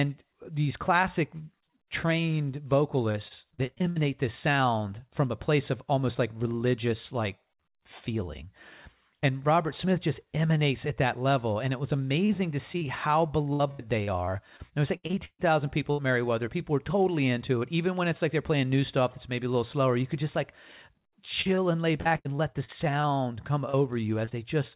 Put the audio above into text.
And these classic trained vocalists that emanate this sound from a place of almost like religious, like feeling. And Robert Smith just emanates at that level. And it was amazing to see how beloved they are. it was like 18,000 people at Merriweather. People were totally into it. Even when it's like they're playing new stuff that's maybe a little slower, you could just like chill and lay back and let the sound come over you as they just